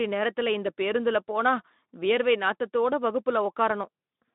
நேரத்துல, இந்த பேருந்துல போனா, வியர்வை நாத்தத்தோட வகுப்புல உக்காரணும்....